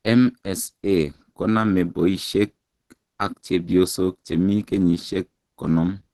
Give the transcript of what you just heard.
MSA koname boishek ak chepyosok chemi kenyishekab konom.